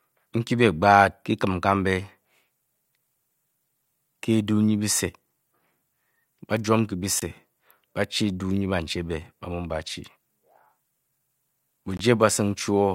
nkyi ebe gbaat kyi-kim kambe ke eduu nyi byi se Ba-jwon ke byise, ba-chi i edum nyi banchi ebe ba-ow mbe ba-du i Buje bwasing chwoo,